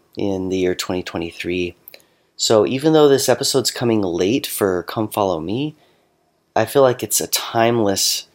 in the year 2023 so even though this episode's coming late for Come Follow Me, I feel like it's a timeless.